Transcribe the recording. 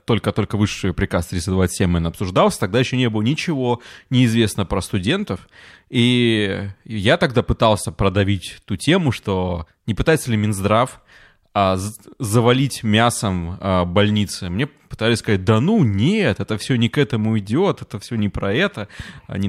только-только высший приказ 327 он обсуждался, тогда еще не было ничего неизвестно про студентов. И я тогда пытался продавить ту тему, что не пытается ли Минздрав а, завалить мясом а, больницы. Мне пытались сказать, да ну нет, это все не к этому идет, это все не про это, а не